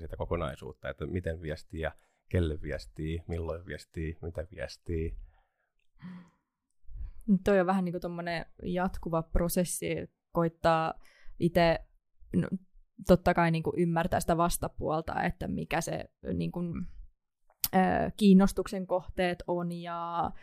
sitä kokonaisuutta, että miten viestiä, kelle viestii, milloin viestii, mitä viestii. Toi on vähän niin kuin jatkuva prosessi, koittaa itse no, totta kai niin kuin ymmärtää sitä vastapuolta, että mikä se niin kuin, kiinnostuksen kohteet on ja